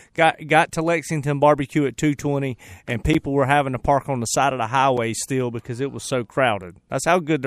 Got got to Lexington barbecue at two twenty, and people were having to park on the side of the highway still because it was so crowded. That's how good their